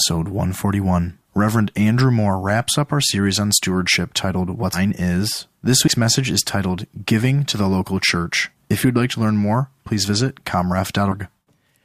episode 141. Reverend Andrew Moore wraps up our series on stewardship titled What's Mine Is. This week's message is titled Giving to the Local Church. If you'd like to learn more, please visit comref.org.